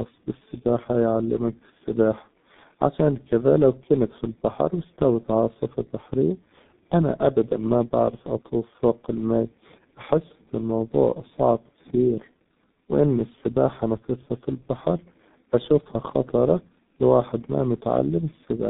بالسباحة يعلمك السباحة، عشان كذا لو كنت في البحر واستوت عاصفة بحرية أنا أبدا ما بعرف أطوف فوق الماي أحس ذه الموظوع صعب كثير وإن السباحة نفسها في البحر أشوفها خطرة لواحد ما متعلم السباحة.